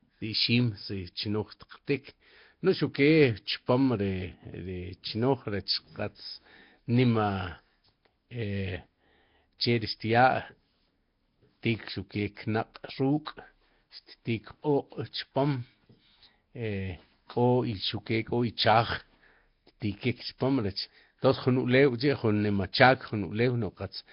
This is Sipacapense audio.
Ri ixim si chnooj xtiqtik no'j xuq kee chpom ri ri chnooj rech qatz nima e che ri xtyaa' ttik xukee knaq' ruuk'ixtik q'ooq'chpom e k'o y xuq ke k'o ichaaj ixtikik chpom, rech ntonces jun ulew k'chi'ju nima chaak jun ulew no'j qatz